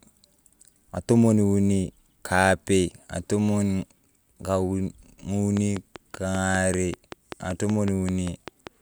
ng’atomon